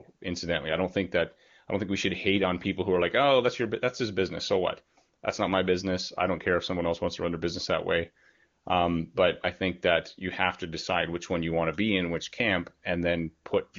Incidentally, I don't think that I don't think we should hate on people who are like, oh, that's your that's his business. So what? That's not my business. I don't care if someone else wants to run their business that way. Um, but I think that you have to decide which one you want to be in, which camp, and then put